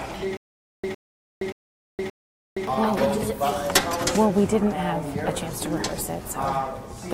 Well, we didn't have a chance to rehearse it, so. But